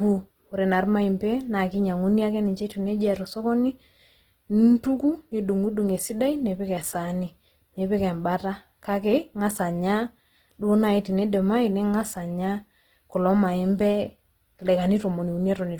Ore naa irmaembe naa kinyianguni ake ninche etiu nejia tosokoni, nintuku , nidungdung esidai nipik esaani, nipik embata kake ingas anya duo naji tenidimayu, ing'as anya kulo maembe, illdaikani tomon uni eton itu